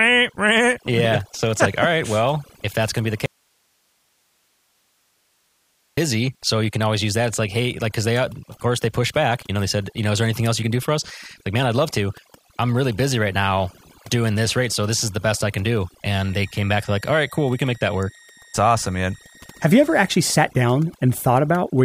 yeah. So it's like, all right, well, if that's going to be the case, busy. So you can always use that. It's like, hey, like, cause they, uh, of course, they push back. You know, they said, you know, is there anything else you can do for us? It's like, man, I'd love to. I'm really busy right now doing this rate. So this is the best I can do. And they came back like, all right, cool. We can make that work. It's awesome, man. Have you ever actually sat down and thought about where